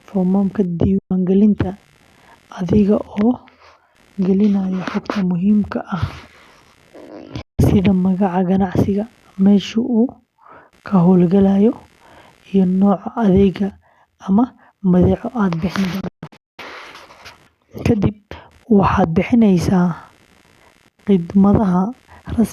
foomamka diiwaangelinta adiga oo gelinaya xogta muhiimka ah sida magaca ganacsiga, meesha uu ka howlgalayo, iyo nooca adeeg ama badeeco aad bixin doonto. Ka dib, waxaad bixinaysaa khidmadaha